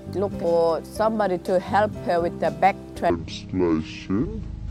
looking for somebody to help her with the back translation.